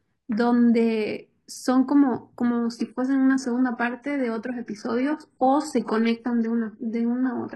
donde son como, como si fuesen una segunda parte de otros episodios o se conectan de una, de una u otra